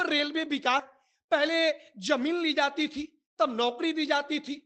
railway विकास पहले जमीन ली जाती थी तब नौकरी दी जाती थी